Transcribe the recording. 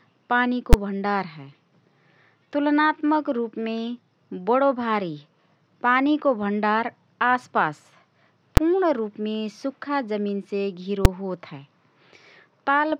पानीको भण्डार हए । तुलनात्मक रूपमे बडो भारी पानीको भण्डार आसपास पूर्ण रूपमे सुख्खा जमिनसे घिरो होतहए । ताल